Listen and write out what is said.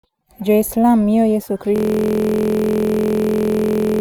Jo-Islam miyo Yesu Kristo